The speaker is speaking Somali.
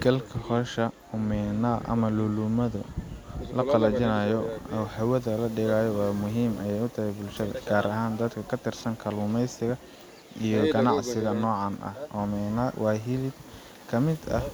galka howsha omena ama lulumadu, mid la qalajinaayo oo hawada ladigaayo waa muhiim ayeey utahay bulshada gaar ahaan dadka katirsan kalumeysiga, iyo ganacsiga noocan ah, omena waa hilib kamid ah